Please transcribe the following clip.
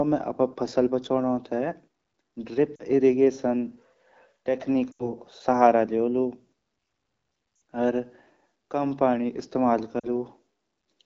मैं अपरी फसल बचोंडो ते ड्रिप इरीगेशन टेक्निको सहारा ल्योलु अर कम पाणी इस्तेमाल करलु